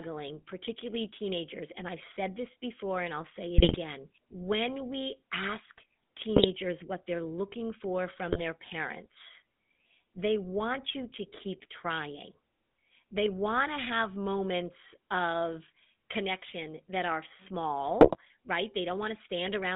struggling, particularly teenagers, and I've said this before and I'll say it again when we ask teenagers what they're looking for from their parents, they want you to keep trying. They want to have moments of connection that are small, right? They don't want to stand around